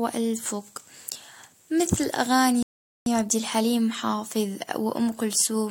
وجت نحب ال نغير